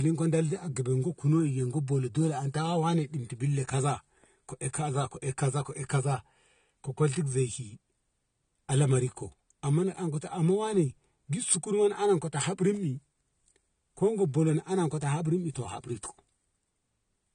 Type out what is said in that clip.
tilinko dal di a gaman kununyo yongo bonni dole an ta wane ɗinmta billa kaza ko`e kaza ko`e kaza ko`e kaza ko kolti zeishi a lamarik ko amma na anko ta amma wane gissu kur ana ta hamrim i kongo bolon anan ko hamrim i to hamrin ko